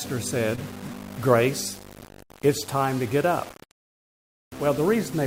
said, Grace, it's time to get up. Well, the reason they